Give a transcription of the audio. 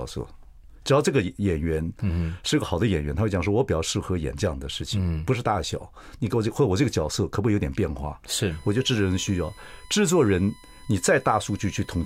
色。只要这个演员，嗯，是个好的演员，他会讲说，我比较适合演这样的事情，嗯，不是大小，你给我这或我这个角色可不可以有点变化？是，我觉得制作人需要制作人，你再大数据去统